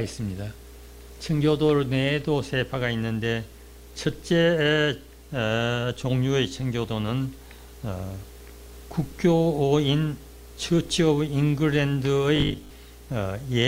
있습니다. 청교도 내에도 세파가 있는데 첫째 어, 종류의 청교도는 어, 국교인 처치 오브 잉글랜드의